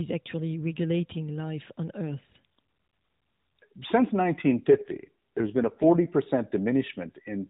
is actually regulating life on Earth? Since 1950, there's been a 40% diminishment in